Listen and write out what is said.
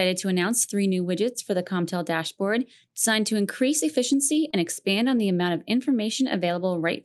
to announce three new widgets for the Comtell dashboard designed to increase efficiency and expand on the amount of information available right